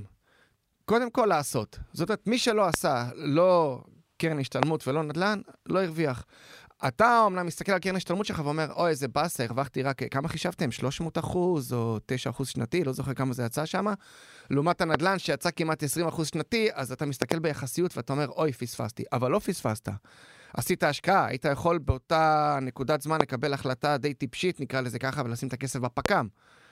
קודם כל לעשות. זאת אומרת, מי שלא עשה, לא קרן השתלמות ולא נדל"ן, לא הרוויח. אתה אומנם מסתכל על קרן השתלמות שלך ואומר, אוי, איזה באסה, הרווחתי רק, כמה חישבתם? 300 אחוז או 9 אחוז שנתי? לא זוכר כמה זה יצא שם. לעומת הנדל"ן שיצא כמעט 20 אחוז שנתי, אז אתה מסתכל ביחסיות ואתה אומר, אוי, פספסתי. אבל לא פספסת. עשית השקעה, היית יכול באותה נקודת זמן לקבל החלטה די טיפשית, נקרא לזה ככה, ולשים את הכסף בפק"ם.